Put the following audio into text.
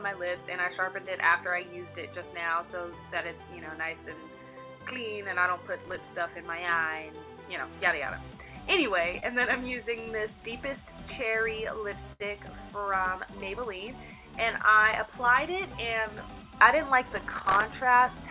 my lips and I sharpened it after I used it just now so that it's, you know, nice and clean and I don't put lip stuff in my eye and, you know, yada yada. Anyway, and then I'm using this Deepest Cherry lipstick from Maybelline and I applied it and I didn't like the contrast,